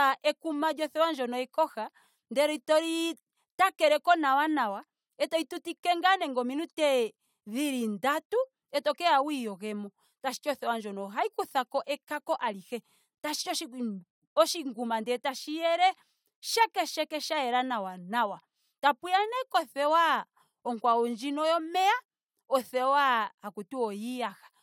ekuma lyothewa ndjono yekoha ndele toli takeleko nawa nawa etoyi tutike ngaa nando ominute dhili ndatu. eto keye wuyi yogemo. tashiti othewa ndjono ohayi kuthako ekako alihe. Tashiti oshi oshinguma ndele tashi yele sheke sheke sha yela na nawa. Takuya nee kothewa onkwawo ndjino yomeya. othewa haku tiwa oyiiiyaha.